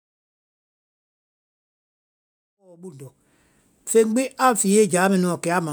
pisi wai tona a boɔ ai táa a bɛ kaŋ bɔɔ buŋndɔ, feŋ gbi a fie jáa mɛnuɔ kɛ a